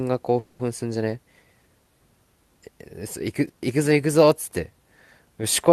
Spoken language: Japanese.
が興奮すんじゃねえそ行く行くぞ行くぞっつってよし来